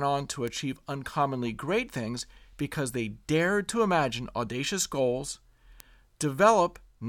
on to achieve uncommonly great things because they dared to imagine audacious goals, develop